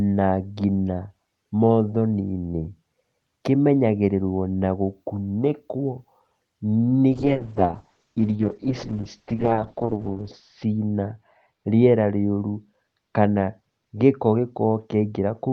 na ngina mothoni-inĩ, kĩmenyagĩrĩrwo na gũkunĩkwo nĩgetha irio ici citigakorwo ciĩna rĩera rĩũru kana gĩko gĩkorwo kĩaingĩra kũu